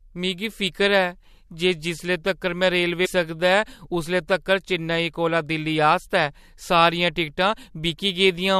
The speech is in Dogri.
मिगी फिकर ऐ जे जिसले तक्कर में रेलवे सकदा ऐ उसले तक्कर चेन्नई कोला दिल्ली आस्तै सारियां टिकटां बिकी गेदियां